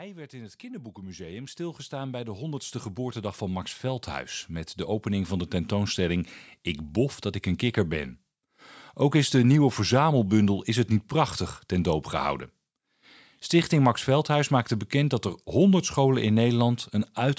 werd in het Kinderboekenmuseum stilgestaan bij de 100ste geboortedag van Max Veldhuis. Met de opening van de tentoonstelling Ik bof dat ik een kikker ben. Ook is de nieuwe verzamelbundel Is het niet prachtig ten doop gehouden. Stichting Max Veldhuis maakte bekend dat er 100 scholen in Nederland een